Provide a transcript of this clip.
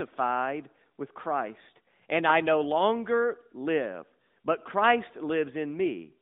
crucified with Christ, and I no longer live, but Christ lives in me.